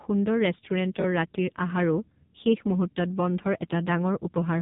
সুন্দৰ ৰেষ্টুৰেণ্টত ৰাতিৰ আহাৰও শেষ মুহূৰ্তত বন্ধৰ এটা ডাঙৰ উপহাৰ